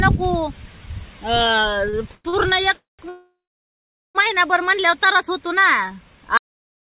नको पूर्ण एक महिनाभर म्हणल्यावर तरच होतो ना